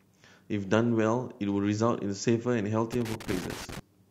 if done well it would result in safer and healthier workplaces